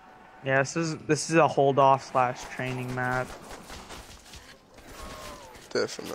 Yeah, this is this is a hold off slash training map. Definitely.